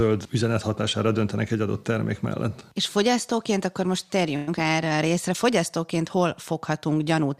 zöld üzenet hatására döntenek egy adott termék mellett. És fogyasztóként akkor most térjünk rá erre a részre. Fogyasztóként hol foghatunk gyanút?